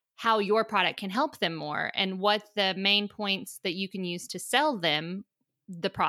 how your product can help them more and what the main points that you can use to sell them the